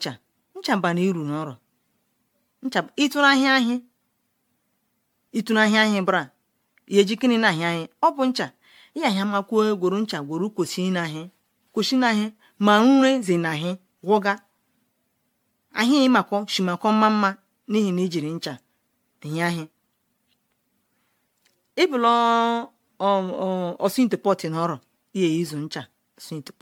eturan hanhin iya jikini nna hen hen obo chan iya huru nchan kwushin nu hen ma runue zin nu nahen whorgal inneshin mmama l hen nu ljirichan henhin ibela osun itakport iya jichan